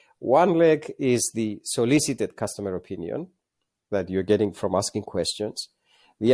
One leg is the solicited customer opinion that you're getting from asking questions. The